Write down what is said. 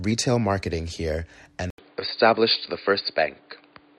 retail marketing here and established the first bank.